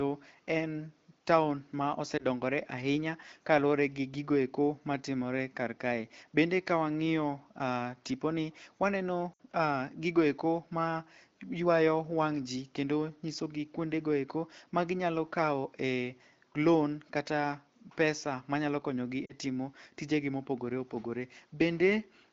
en taon ma osedongore ahinya kaluwore gi gigoeko matimore karkae. Bende ka wang'iyo tiponi waneno gigoeko maywayo wang' ji kendo nyisogi kuondegoeko maginyalo kawoe loan kata pesa manyalo konyogi timo tijegi mopogore opogore. Bende